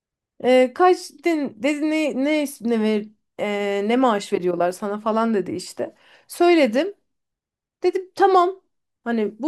Ee, kaç dedin, dedi ne ne ne ver e, ne maaş veriyorlar sana falan dedi işte. Söyledim. Dedim tamam. Hani bu